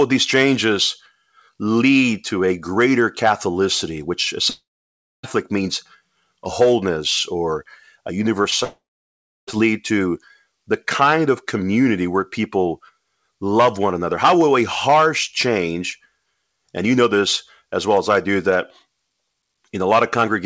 will these changes lead to a greater catholicity which essentially catholic means a wholeness or a universality? lead to the kind of community where people love one another? How will a harsh change, and you know this as well as I do, that in a lot of